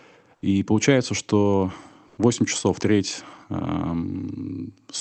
И получается, что 8 часов, треть э,